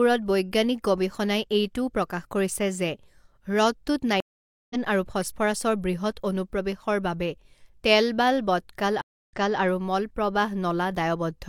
বৈজ্ঞানিক গৱেষণাই এইটোও প্ৰকাশ কৰিছে যে হ্ৰদটোত নাইট্ৰ'জেন আৰু ফছফৰাছৰ বৃহৎ অনুপ্ৰৱেশৰ বাবে টেলবাল, বটকাল আৰু মলপ্ৰবাহ নলা দায়বদ্ধ।